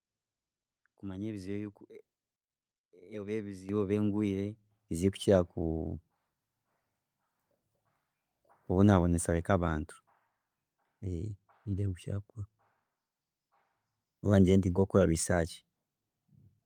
kugira ngu manye ebizibu, oba ebizibu oba endwiire eziri kukira kubonabonesa nkabantu oba ngyete research.